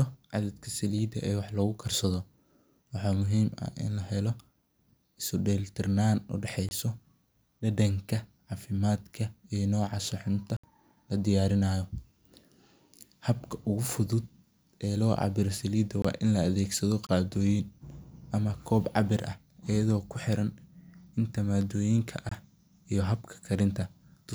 cabirka salida ee wah lagukarsado waxa muxiim ah 8n lahelo, iskudela tirnan udaheyso dadanka, cafimadka iyo nocaa cunta ladiyarinayo, habka ogufudud ee locabiro salida wain laadegsado qadoyin ama koob cabiirah iyado kuhiran inta madoyinka ah iyo habka qeybinta,